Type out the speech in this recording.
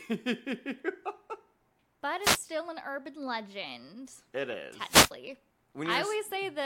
but it's still an urban legend. It is. Technically. I always s- say that